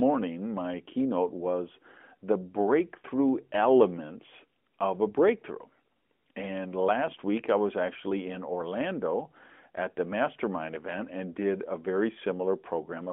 morning. My keynote was the breakthrough elements of a breakthrough. And last week I was actually in Orlando at the mastermind event and did a very similar program